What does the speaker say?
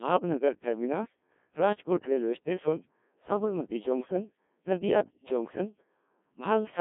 Bhavnagar terminus, Rajkot railway station, Sabarmati junction, Nadiad junction, Valsad